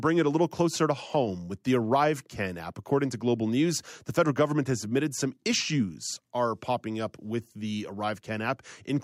bring it a little closer to home with the ArriveCAN app. According to Global News, the federal government has admitted some issues are popping up with the ArriveCAN app,